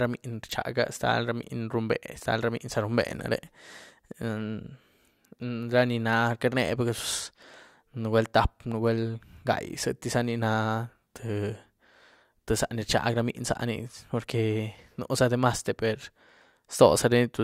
ra mniny rchaga, ztal ra mniny rumbe, ztal za ra mniny rumbe naré, emm- ra ni na rcáneh puz nugwel tap, nugwel gai, zïéti zani nah tïé-tïé zaní rchag ra mniny zaní porque nuzá demaste per ztozarani puz